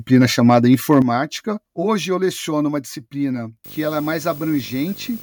disciplina chamada informática. Hoje eu leciono uma disciplina que ela é mais abrangente,